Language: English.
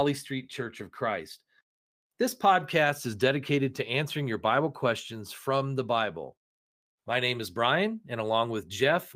Holly Street Church of Christ. This podcast is dedicated to answering your Bible questions from the Bible. My name is Brian, and along with Jeff,